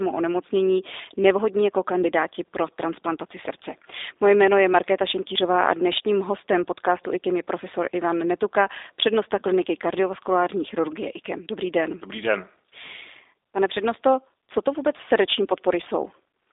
onemocnění nevhodní jako kandidáti pro transplantaci srdce. Moje jméno je Markéta Šenkýřová a dnešním hostem pod podcastu IKEM je profesor Ivan Netuka, přednosta kliniky kardiovaskulární chirurgie IKEM. Dobrý den. Dobrý den. Pane přednosto, co to vůbec srdeční podpory jsou?